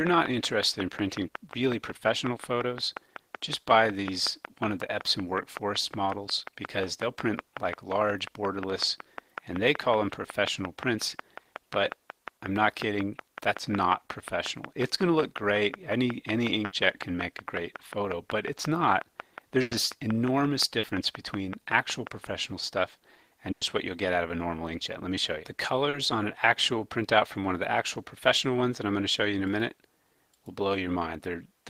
not interested in printing really professional photos, just buy these one of the Epson Workforce models because they'll print like large borderless and they call them professional prints, but I'm not kidding, that's not professional. It's going to look great. Any any inkjet can make a great photo, but it's not. There's this enormous difference between actual professional stuff and just what you'll get out of a normal inkjet. Let me show you. The colors on an actual printout from one of the actual professional ones that I'm going to show you in a minute will blow your mind. They're